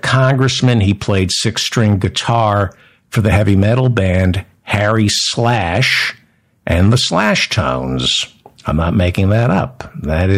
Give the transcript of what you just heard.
congressman, he played six string guitar for the heavy metal band Harry Slash and the Slash Tones. I'm not making that up. That